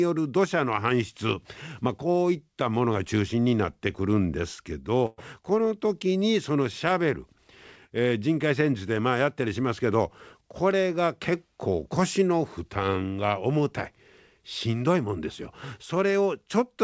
よる土砂の搬出、まあ、こういったものが中心になってくるんですけどこの時にそのシャベル、えー、人海戦術でまあやったりしますけどこれが結構腰の負担が重たい。しんどいもんですよ。それをちょっと